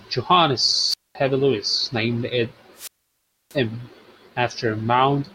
Johannes Hevelius named it M.' after Mount